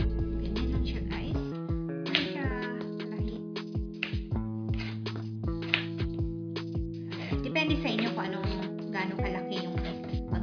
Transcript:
depende sa inyo kung anong gano'ng kalaki yung